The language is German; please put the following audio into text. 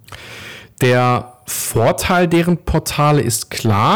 Der Vorteil deren Portale ist klar,